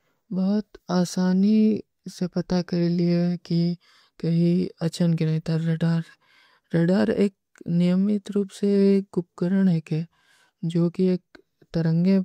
ବହୁତ ଆସାନୀ ସେ ପତା କରେ ଲିଏ କି କହୀ ଅଚ୍ଛନ କରେଂ ତର ରଡାର। ରଡାର ଏକ ନିଯମିତ ରୂପ ସେ କୁପକରଣ ହୈ କି ଜୋ କି ଏକ ତରଂଗେ